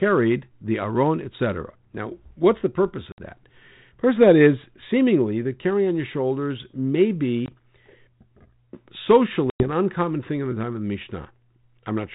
carried the Aron, etc. Now, what's the purpose of that? Purpose of that is seemingly the carrying on your shoulders may be socially uncommon thing in the time of the Mishnah. I'm not